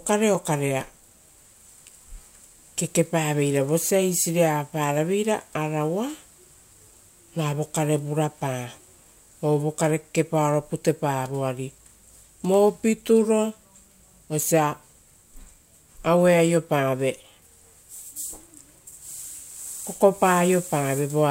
kare okarea kekepaveira, vosia eisire avapara arawa ra vokare vurapa, o vokare kekepaoro putepa voari. Vo pituro osia aue aio pave kokopa aiopave